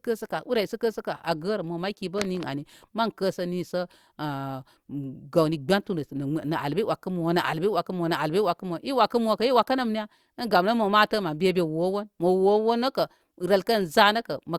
səka səka ur ay səkəsə ka a gərə mo may ki bə ni ən ani mən kəsə nisə aca gawni gbentulə nə ali bə i wəkən mo nə alibə i wəkən mo nə albə i wəkə mo i wəkə mo i wəkə nəm niya in gumnə mo ma tə mən be be wo woy mə wowon nəkə rəl kən za nəkə